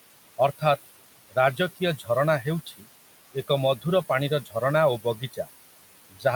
ଅର୍ଥାତ୍ 'ରାଜକୀୟ ଝରଣା', ହେଉଛି ଏକ ମଧୁର ପାଣିର ଝରଣା ଓ ବଗିଚା,